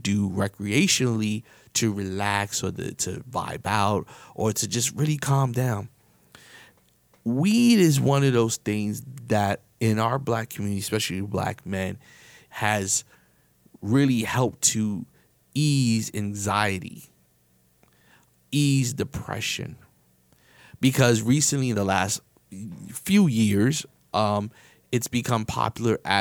do recreationally to relax or the, to vibe out or to just really calm down weed is one of those things that in our black community, especially black men, has really helped to ease anxiety, ease depression. Because recently, in the last few years, um, it's become popular as